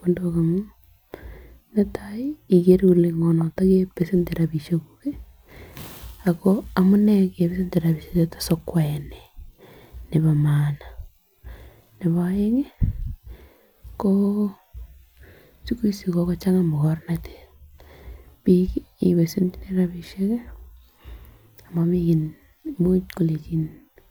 chepkondok amun netai ikere kole ngo noton kebesenchi rabishek kuku Ako amunee kebesende rabishek choton sikwae nee nebo maana. Nebo oeng ko siku hizi kikochanga makornatet bik ibesendoi rabishek kii amomii much kolenjin